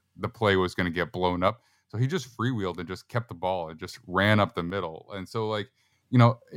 the play was going to get blown up so he just freewheeled and just kept the ball and just ran up the middle. And so, like, you know,